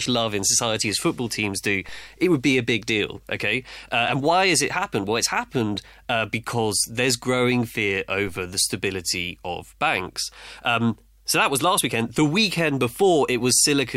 love in society as football teams do, it would be a big deal. Okay, uh, and why has it happened? Well, it's happened uh, because there's growing fear over the stability of banks. Um, so that was last weekend. The weekend before, it was Silicon